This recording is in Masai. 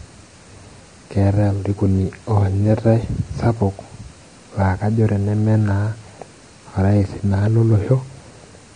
keeta olarikoni onyitai sapuk, la kajo tenemeninye naa orais naa lolosho,